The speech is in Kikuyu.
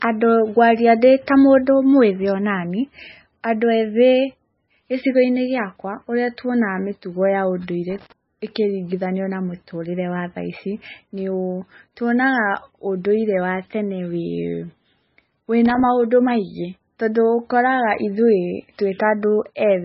Ngũaria ndĩ ta mũndu mwĩthĩ ona niĩ, andũ ethĩ gĩcigo-inĩ gĩakwa ũrĩa tuonaga mĩtugo ya ũndũire ikĩringithanio na mũtũrĩre wa thaici, nĩ tuoiaga ũndũire wa tene wĩ na maũndũ maingĩ, tondu ũkoraga ithuĩ twĩ ta andũ ethi,